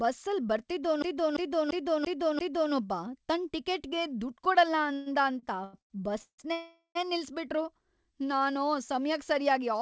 ಬಸ್ಸಲ್‌ ಬರ್ತಿದ್ದೋನೊಬ್ಬ ತನ್ ಟಿಕೆಟ್ಗೆ ದುಡ್ಡ್ ಕೊಡಲ್ಲ ಅಂದಾಂತ ಬಸ್ನೇ ನಿಲ್ಸ್‌ಬಿಟ್ರು. ನಾನೋ ಸಮಯಕ್ ಸರ್ಯಾಗಿ